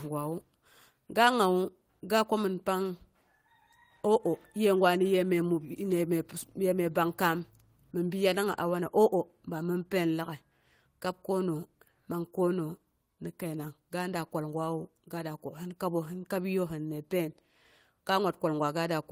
gwawu, ga ngawu ga kwamin pang o'o yegwa ni ye məi pyi swak, ye mai bangkaam bi yanangnga a wana, o'o ba mɨn pain lagai, kab konooh man konooh ni kəinang, gada kwal gwawu ga da kuksin kabohin, kab yiihin ni pain. Ga wat kwal gwa ga da